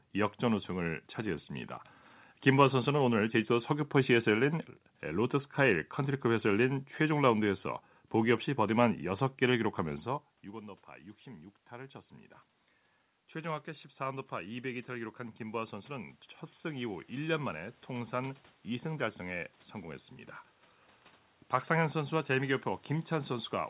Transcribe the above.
역전 우승을 차지했습니다. 김보아 선수는 오늘 제주도 서귀포시에서 열린 로드스카일 컨트리컵에서 열린 최종 라운드에서 보기 없이 버디만 6개를 기록하면서 6원더파 66타를 쳤습니다. 최종 합계 1 4원더파 202타를 기록한 김보아 선수는 첫 승 이후 1년 만에 통산 2승 달성에 성공했습니다. 박상현 선수와 재미교포 김찬 선수가